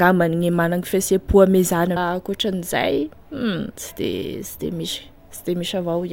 angamba gne managny fihetsehampo ame zanany, ankoatran'izay hum sy de misy, sy de misy avao hoy